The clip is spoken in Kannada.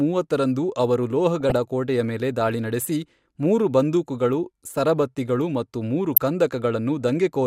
ಮೂವತ್ತರಂದು ಅವರು ಲೋಹಗಢ ಕೋಟೆಯ ಮೇಲೆ ದಾಳಿ ನಡೆಸಿ, ಮೂರು ಬಂದೂಕುಗಳು, ಸರಬತ್ತಿಗಳು ಮತ್ತು ಮೂರು ಕಂದಕಗಳನ್ನು ದಂಗೆಕೋರರಿಂದ